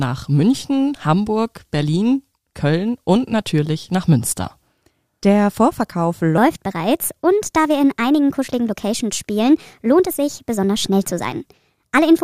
nach München, Hamburg, Berlin, Köln und natürlich nach Münster. Der Vorverkauf läuft bereits und da wir in einigen kuscheligen Locations spielen, lohnt es sich, besonders schnell zu sein. Alle Infos